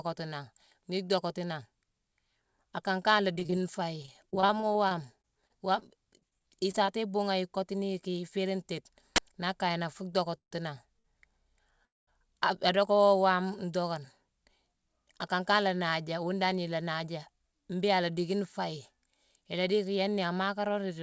dhockati angh. Nii idhockati nangh, akankane la dickine faye. Waamo waame-waame-isaaté ibhuughéye kottu ni yicki iféérine ntiide, naa akaye nangh fuu dhockati nangh. Adooko waame ndhoogane, akankagh laa naaja, wuune dan ila naaja. Mbéé, ala dickine faye. Ila dii yicki yééne nnéé amaaka rooni